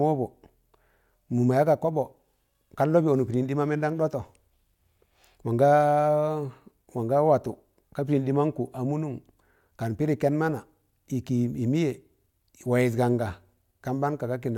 mobọ, mụm ma ya ga kobo kan lọbị ọnụk pịdị ɗi ma mẹndam ɗọtọ, mọnga watụ ka pịdị mankụ a mụnun kan pịrị ken mana, ị mụyẹ waịz gan ga, kam ɓaan kaga kịna